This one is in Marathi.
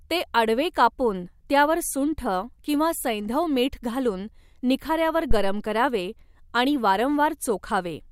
ते आडवे कापून त्यावर सुंठ किंवा सैंधव मीठ घालून निखाऱ्यावर गरम करावे आणि वारंवार चोखावे.